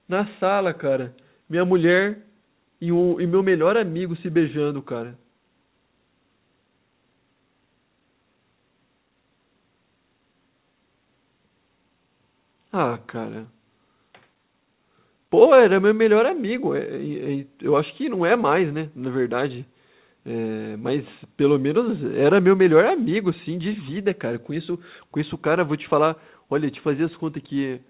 na sala, cara. Minha mulher e, o, e meu melhor amigo se beijando, cara. Ah, cara. Pô, era meu melhor amigo. é- é- é- eu acho que não é mais, né? Na verdade. É, mas pelo menos era meu melhor amigo, assim, de vida, cara. Com isso, com isso, cara, vou te falar. Olha, te fazer as contas aqui,